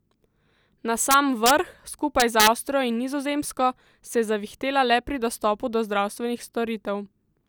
Na sam vrh, skupaj z Avstrijo in Nizozemsko, se je zavihtela le pri dostopu do zdravstvenih storitev.